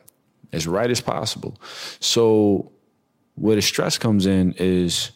As right as possible. So where the stress comes in is